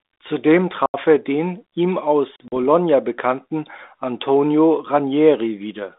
Zudem traf er den ihm aus Bologna bekannten Antonio Ranieri wieder.